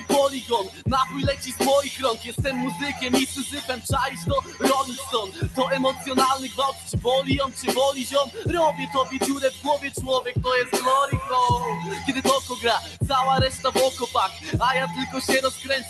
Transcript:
poligon Napój leci z moich rąk Jestem muzykiem i syzyfem Czaisz to Rolling Stone To emocjonalny gwałt Czy boli on, czy woli ziom Robię tobie dziurę w głowie człowiek To jest glory flow gra Cała reszta w okopach, a ja tylko się rozkręcam